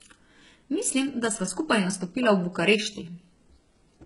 Mislim, da sva skupaj nastopila v Bukarešti.